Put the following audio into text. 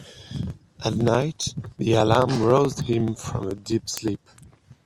At night the alarm roused him from a deep sleep.